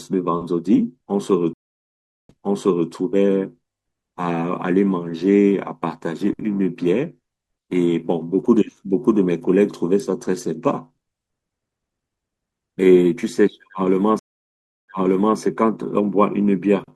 le vendredi. On se retrouvait à aller manger, à partager une bière. Et bon, beaucoup de, beaucoup de mes collègues trouvaient ça très sympa. Et tu sais, généralement, c'est quand on boit une bière